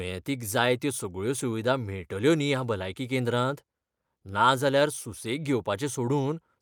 दुयेंतींक जाय त्यो सगळ्यो सुविधा मेळटल्यो न्ही ह्या भलायकी केंद्रांत? नाजाल्यार सुसेग घेवपाचें सोडून